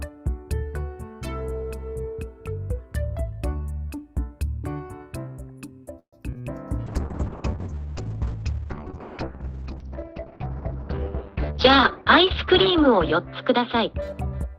じゃあ、アイスクリームを4つください。